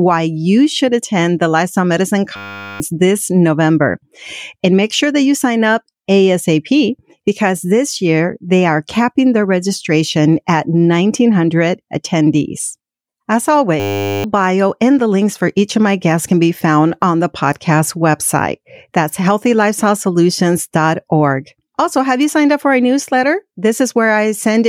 why you should attend the Lifestyle Medicine Conference this November. And make sure that you sign up ASAP because this year they are capping their registration at 1900 attendees. As always, bio and the links for each of my guests can be found on the podcast website. That's healthylifestylesolutions.org. Also, have you signed up for our newsletter? This is where I send